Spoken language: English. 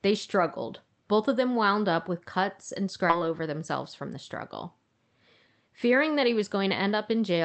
They struggled. Both of them wound up with cuts and scratches all over themselves from the struggle. Fearing that he was going to end up in